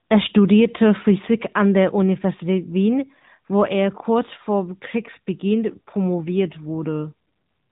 Er studierte Physik an der Universität Wien, wo er kurz vor Kriegsbeginn promoviert wurde.